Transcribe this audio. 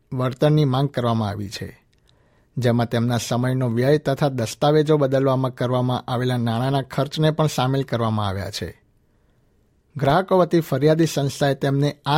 વળતરની માંગ કરવામાં આવી છે જેમાં તેમના સમયનો વ્યય તથા દસ્તાવેજો બદલવામાં કરવામાં આવેલા નાણાંના ખર્ચને પણ સામેલ કરવામાં આવ્યા છે ગ્રાહકો વતી ફરિયાદી સંસ્થાએ તેમને આ